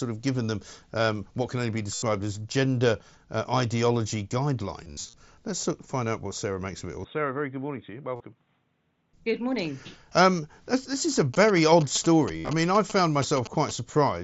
sort of given them um, what can only be described as gender uh, ideology guidelines. Let's find out what Sarah makes of it. Well, Sarah, very good morning to you. Welcome. Good morning. Um, this is a very odd story. I mean, I found myself quite surprised.